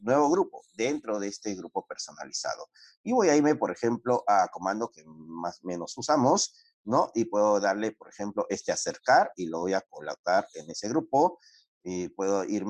nuevo grupo dentro de este grupo personalizado. Y voy a irme, por ejemplo, a comando que más o menos usamos, ¿no? Y puedo darle, por ejemplo, este acercar y lo voy a colocar en ese grupo. Y puedo irme